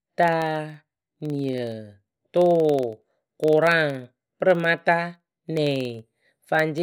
taa, niǝ, tʊʊ, kʊraŋ, pǝrɩmata, nɛŋ, faŋceŋceŋ,